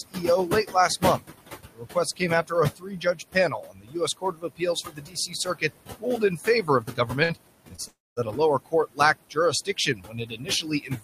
EO late last month. The request came after a three judge panel on the U.S. Court of Appeals for the D.C. Circuit ruled in favor of the government and said a lower court lacked jurisdiction when it initially invalidated